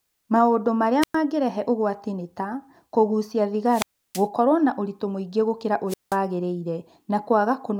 Maũndu arĩa mangĩrehe ũgwati nĩ ta kũgucia thigara, gũkorwo na ũritũ mũingĩ gũkĩra wagĩrĩire na kũaga